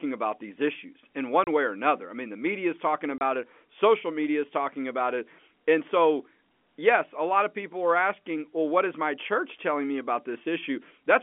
about these issues in one way or another. I mean, the media is talking about it, social media is talking about it. And so, yes, a lot of people are asking, well, what is my church telling me about this issue? That's